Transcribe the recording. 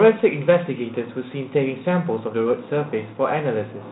forensic investigators were seen taking samples of the road surface for analysis